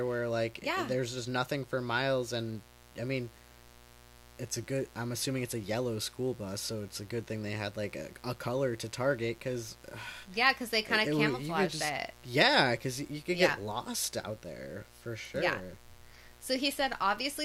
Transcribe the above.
where like yeah. there's just nothing for miles, and I mean, it's a good i'm assuming it's a yellow school bus so it's a good thing they had like a, a color to target because yeah because they kind of camouflaged it, it yeah because you could yeah. get lost out there for sure yeah. so he said obviously